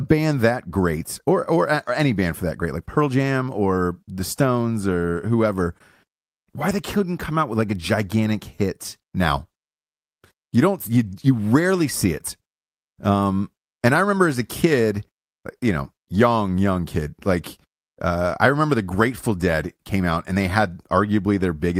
band that great, or, or or any band for that great, like Pearl Jam or the Stones or whoever, why they couldn't come out with like a gigantic hit now. You don't you you rarely see it. Um, and I remember as a kid, you know, young young kid, like uh, I remember the Grateful Dead came out and they had arguably their biggest